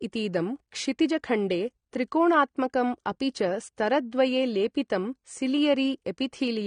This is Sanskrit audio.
इतीदं क्षितिजखण्डे त्रिकोणात्मकम् अपि च स्तरद्वये लेपितं सिलियरी एपिथीलियम्